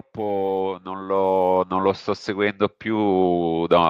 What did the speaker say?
purtroppo non lo, non lo sto seguendo più da,